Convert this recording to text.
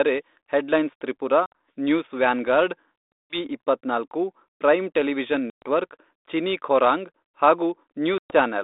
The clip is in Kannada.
ಹೆಡ್ಲೈನ್ಸ್ ತ್ರಿಪುರ, ನ್ಯೂಸ್ ವ್ಯಾನ್ಗಾರ್ಡ್, ಇಪ್ಪತ್ನಾಲ್ಕು , prime television network, Chini Khorang ಹಾಗು ನ್ಯೂಸ್ ಚಾನೆಲ್.